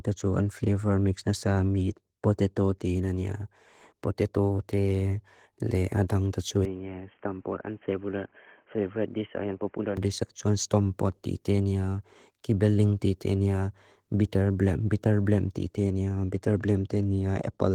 te tu an flavor mix na sa meat potato ti na niya. Potato te le adang te tu inge stompot an favorite dish ayan popular dish ayan stompot ti te niya, kibeling ti te niya, bitter blem ti te niya, bitter blem te niya, apple